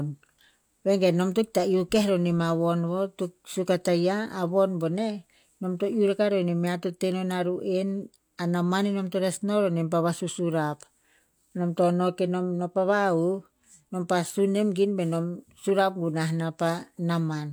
Vengen nom to ita iuh keh roh a nem a von vo suk a taia a von boneh, nom to iuh rakar nem ya to tenenah ru'en a naman nom to res no pa va susurap. Nom to no kenom no pa va'huv, nom pa sun nem gin benom surap gunah na pa naman,